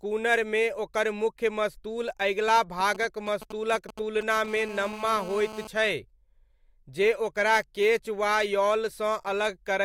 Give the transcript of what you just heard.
स्कूनरमे ओकर मुख्य मस्तूल अगिला भागक मस्तूलक तुलनामे नम्मा होइत छै, जे ओकरा केच वा यॉलसँ अलग